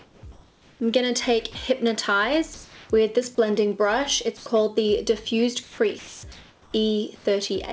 I'm gonna take Hypnotize with this blending brush. It's called the Diffused Crease E38.